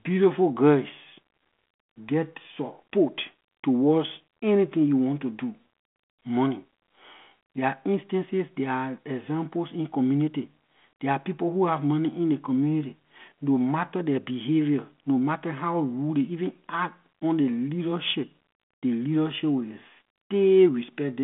beautiful girls get support towards anything you want to do money there are instances there are examples in community there are people who have money in ley community no matter their behavior no matter how rude they even act on ley leadership ley leadership will stay respect